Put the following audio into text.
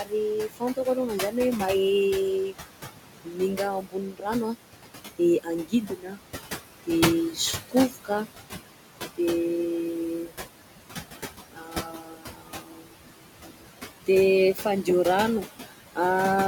fantako alongany zany hoe mahay mihainga ambonin'ny rano anh: de angidina anh, de sokovoka anh, de de fandio rano,